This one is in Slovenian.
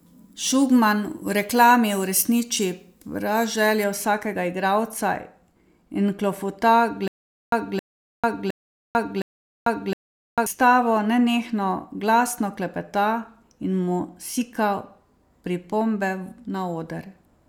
Šugman v reklami uresniči praželjo vsakega igralca in oklofuta predstavo nenehno glasno klepeta in mu sika pripombe na oder.